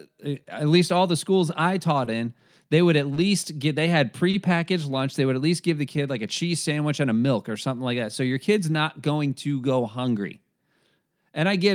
uh, at least all the schools I taught in, they would at least get they had prepackaged lunch. They would at least give the kid like a cheese sandwich and a milk or something like that. So your kid's not going to go hungry. And I get